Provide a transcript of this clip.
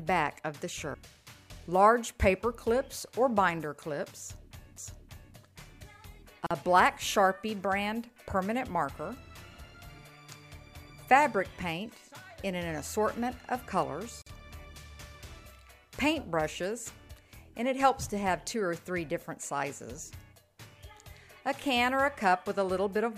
back of the shirt. Large paper clips or binder clips. A black Sharpie brand permanent marker. Fabric paint in an assortment of colors. Paint brushes, and it helps to have two or three different sizes a can or a cup with a little bit of